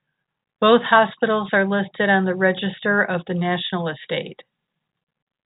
Both hospitals are listed on the Register of the National Estate.